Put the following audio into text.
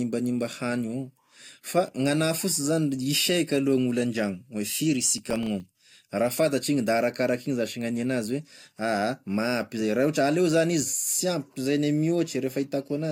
magnimbagnimba hany io, fa gnagnahy fonsiny zany da isaiko aloha gn'olo andragno hoe firy isika amignao, raha fantatry igny da arakarak'igny zash gn'ania anazy hoe haha mahampy zay, raha ohatry aleo zany izy sy ampy toy izay mihoatra.